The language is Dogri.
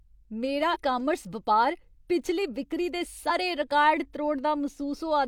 मेरा कामर्स बपार पिछली बिक्री दे सारे रिकार्ड त्रोड़दा मसूस होआ